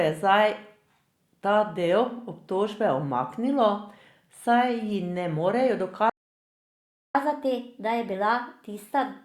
je zdaj ta del obtožbe umaknilo, saj ji ne morejo dokazati, da je bila tista